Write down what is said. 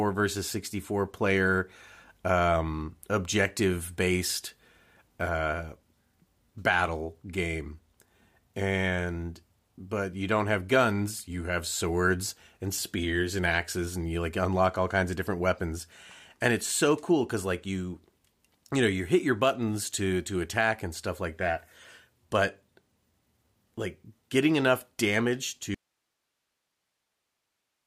versus 64 player, um, objective based uh, battle game. And but you don't have guns, you have swords and spears and axes, and you like unlock all kinds of different weapons. And it's so cool because like you, you know, you hit your buttons to to attack and stuff like that. But like Getting enough damage to around